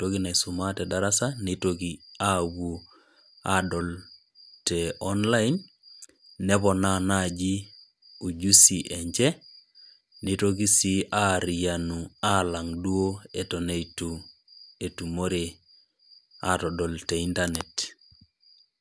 entoki naisuma te darasa neitoki aapuo aadol te online, neponaa naaji ujuzi enche neitoki sii duo aariyanu aalng' duo eton eitu etumore aatadol te internet.